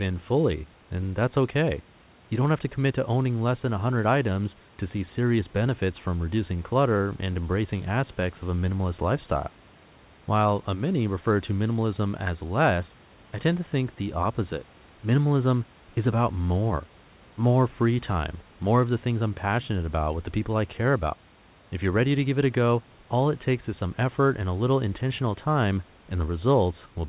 in fully, and that's okay. You don't have to commit to owning less than 100 items to see serious benefits from reducing clutter and embracing aspects of a minimalist lifestyle. While a uh, many refer to minimalism as less, I tend to think the opposite. Minimalism is about more more free time, more of the things I'm passionate about with the people I care about. If you're ready to give it a go, all it takes is some effort and a little intentional time, and the results will